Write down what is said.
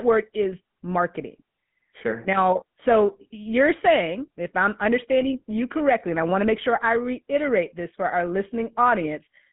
word is marketing. Sure. Now, so you're saying, if I'm understanding you correctly, and I want to make sure I reiterate this for our listening audience,